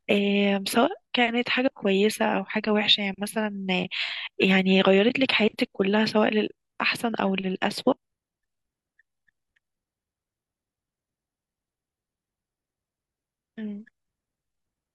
إيه سواء كانت حاجه كويسه او حاجه وحشه يعني مثلا آه، يعني غيرت لك حياتك كلها سواء للاحسن او للأسوأ مم.